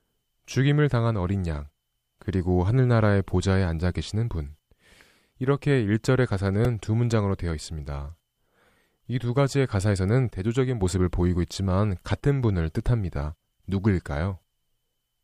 죽임을 당한 어린 양, 그리고 하늘나라의 보좌에 앉아 계시는 분. 이렇게 1절의 가사는 두 문장으로 되어 있습니다. 이 두 가지의 가사에서는 대조적인 모습을 보이고 있지만 같은 분을 뜻합니다. 누구일까요?